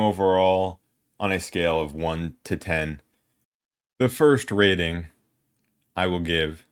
overall on a scale of 1 to 10. The first rating I will give